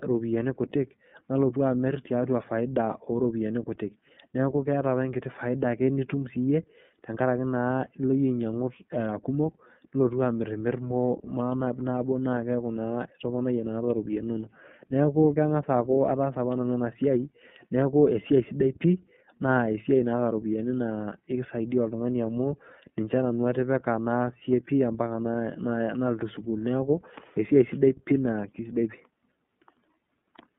iropiani kutii, nalotu amir tiatua faida iropiani kuti. Neaku keata apa enkiti faida nitum siiyie tenkarake naa ilo iyie ainyang'u aa kumok nilotu amirmir maa nabo nabo naa keaku naa itoponayie nakata iropiani inono. Neaku keng'as aaku ataasa naa nanu ena siai neaku esiai sidai pii naa esiai naata iropiani naa keisaidia oltung'ani, amu ninche nanu atipika naasie pii ampaka nalotu sukuul neaku esiai sidai pii eisidai pii.